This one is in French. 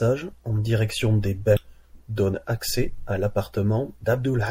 en direction des bains donne accès à l'appartement d'Abdülhamid.